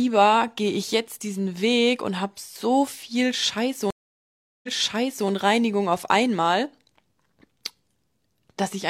lieber gehe ich jetzt diesen Weg und habe so viel Scheiße und Reinigung auf einmal dass ich